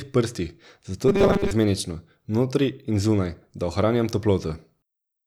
prstih, zato delam izmenično, notri in zunaj, da ohranjam toploto.